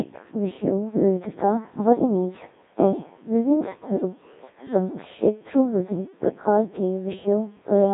विषयऊ विविधता बोदी निज, ऐ विभिन्न स्तरों रंग क्षेत्रों विभिन्न प्रकार के विषयऊ पढ़ायाम